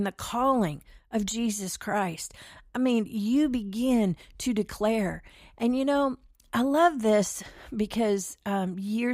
the calling of Jesus Christ. I mean, you begin to declare. And you know, I love this because um, years